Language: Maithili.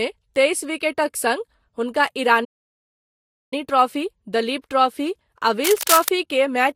तेइस विकेटक सङ्ग, हुनका ईरानी ट्रॉफी, दलीप ट्रॉफी आ विल्स ट्रॉफी के